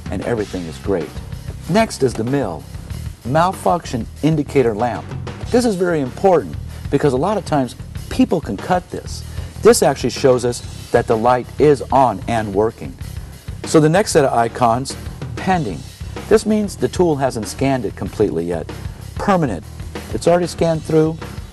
and everything is great. Next is the MIL, Malfunction Indicator Lamp. This is very important because a lot of times people can cut this. This actually shows us that the light is on and working. So the next set of icons, pending. This means the tool hasn't scanned it completely yet. Permanent, it's already scanned through.